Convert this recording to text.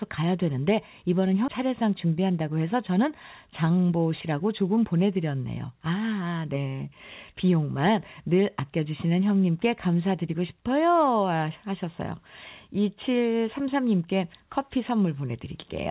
가야 되는데 이번은 차례상 준비한다고 해서 저는 장보시라고 조금 보내드렸네요. 아, 네. 비용만 늘 아껴주시는 형님께 감사드리고 싶어요. 아, 하셨어요. 2733님께 커피 선물 보내드릴게요.